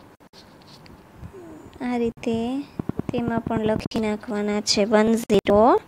આ રીતે તેમાં પણ લખી નાખવાના છે વન ઝીરો